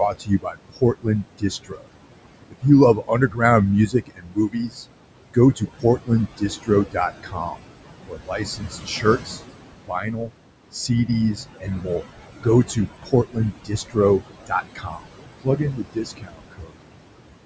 brought to you by Portland Distro. If you love underground music and movies, go to portlanddistro.com for licensed shirts, vinyl, CDs, and more. Go to portlanddistro.com. Plug in the discount code